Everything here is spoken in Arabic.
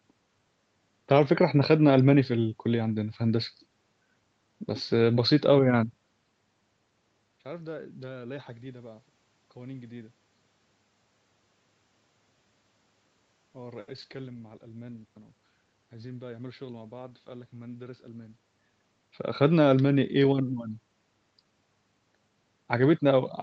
أنت على فكرة إحنا خدنا ألماني في الكلية عندنا في هندسة بس بسيط قوي يعني مش عارف ده ده لائحة جديدة بقى قوانين جديدة هو الرئيس اتكلم مع الألمان وكانوا عايزين بقى يعملوا شغل مع بعض فقال لك ما ندرس الماني فاخدنا الماني A11 عجبتنا أو...